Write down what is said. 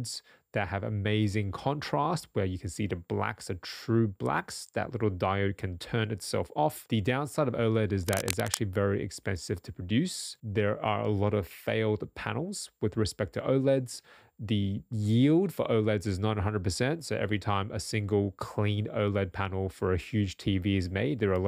that have amazing contrast where you can see the blacks are true blacks. That little diode can turn itself off. The downside of OLED is that it's actually very expensive to produce. There are a lot of failed panels with respect to OLEDs the yield for OLEDs is not 100%. So every time a single clean OLED panel for a huge TV is made, there are a lot